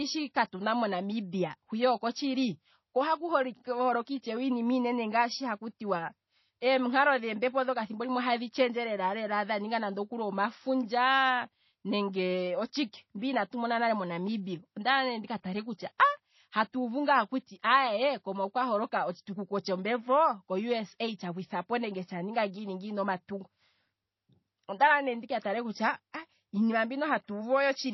shi katuna monamibia hwiya oko tshili, ko ohaku holoka wo iinima iinene mbyono haku tiwa, eenkalo dhee pepo thimbo limwe ohadhi tshendje lela dhaninga nomafundja nenge otshike. mbi inatu mona nale monamibia. ondaala ne ndika tale kutya aah, aye kooma okwa holoka otshitukuko tsho mbepo, ko usa tsha gwithapo nenge tshaninga ngiini ngiini omatungo, ondaala ne ndika tale kutya ah, iinima mbino hatu uvu oyo tshili